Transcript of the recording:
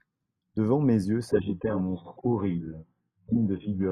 Devant mes yeux s'agitait un monstre horrible, digne de figurer